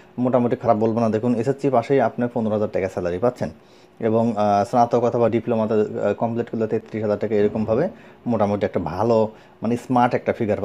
মোটামুটি খারাপ বলবো না দেখুন এসএসসি পাশেই আপনি পনেরো হাজার টাকা স্যালারি পাচ্ছেন এবং স্নাতক অথবা ডিপ্লোমাতে কমপ্লিট করলে তেত্রিশ হাজার টাকা এরকমভাবে মোটামুটি একটা ভালো মানে স্মার্ট একটা ফিগার